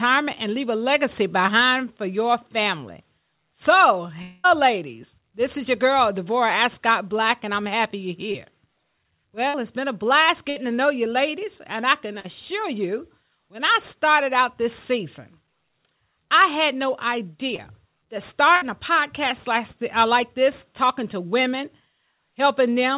retirement, and leave a legacy behind for your family. So, hello, ladies. This is your girl, Devorah Ascot Black, and I'm happy you're here. Well, it's been a blast getting to know you, ladies, and I can assure you, when I started out this season, I had no idea that starting a podcast like this, talking to women, helping them